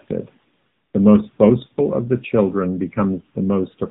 The most boastful of the children becomes the most